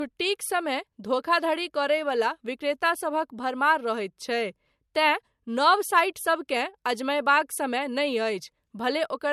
छुट्टीक समय धोखाधड़ी करय बला विक्रेतासभक भरमार रहैत छै तेँ नव साइटसबकेँ अजमयबाक समय नहि अछि भले ओकर